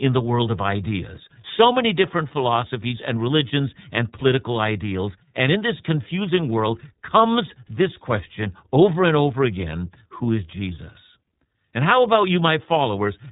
in the world of ideas. So many different philosophies and religions and political ideals. And in this confusing world comes this question over and over again who is Jesus? And how about you, my followers?